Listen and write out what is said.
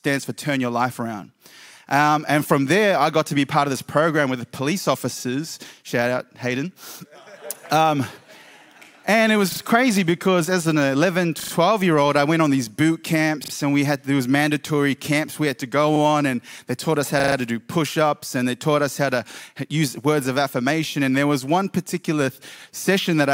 stands for Turn Your Life Around. Um, and from there, I got to be part of this program with the police officers. Shout out Hayden. Um, and it was crazy because as an 11, 12 year old, I went on these boot camps and we had, those mandatory camps we had to go on and they taught us how to do push ups and they taught us how to use words of affirmation. And there was one particular session that I